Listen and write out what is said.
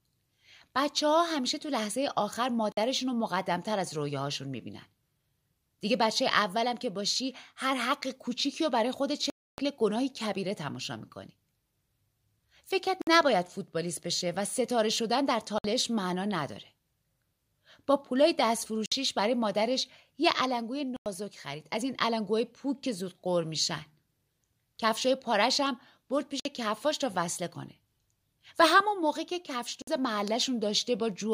بچه ها همیشه تو لحظه آخر مادرشون رو مقدمتر از رویاهاشون میبینن. دیگه بچه اولم که باشی هر حق کوچیکی رو برای خود شکل گناهی کبیره تماشا میکنی. فکرت نباید فوتبالیست بشه و ستاره شدن در تالش معنا نداره. با پولای دستفروشیش برای مادرش یه علنگوی نازک خرید از این علنگوی پوک که زود قر میشن کفشای پارش هم برد پیش کفاش تا وصله کنه و همون موقع که کفشدوز محلشون داشته با